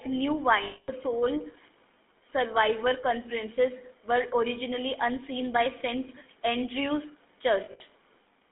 New Wine, Soul Survivor conferences were originally overseen by Saint Andrew's Church.